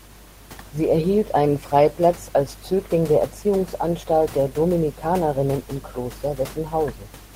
Sie erhielt einen Freiplatz als Zögling der Erziehungsanstalt der Dominikanerinnen im Kloster Wettenhausen.